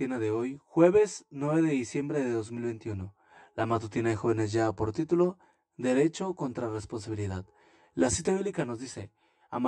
de hoy, jueves 9 de diciembre de 2021. La matutina de jóvenes ya por título Derecho contra Responsabilidad. La cita bíblica nos dice,